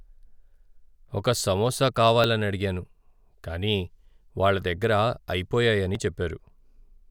ఒక సమోసా కావాలనడిగాను, కానీ వాళ్ళ దగ్గర అయిపోయాయని చెప్పారు.